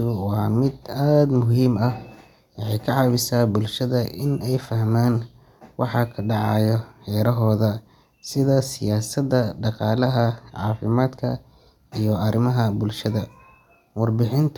waa mid aad u muhiim ah, waxay ka caawisaa bulshada inay fahmaan waxa ka dhacaya hareerahooda, sida siyaasadda, dhaqaalaha, caafimaadka, iyo arrimaha bulshada. Warbixintu